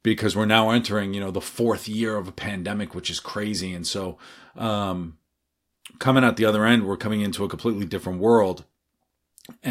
because we're now entering, you know, the fourth year of a pandemic, which is crazy. And so, um, coming out the other end, we're coming into a completely different world.